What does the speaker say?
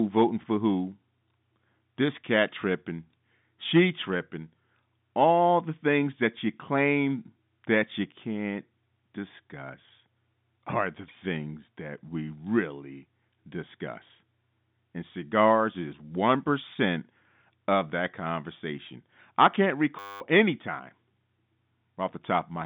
voting for who, this cat tripping, she tripping, all the things that you claim that you can't discuss are the things that we really discuss. And cigars is 1% of that conversation. I can't recall any time off the top of my